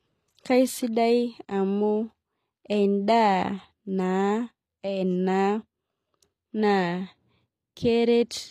keisidai amu endaa naa enaa naa keret